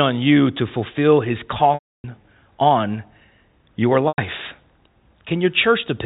on you to fulfill his calling on your life? Can your church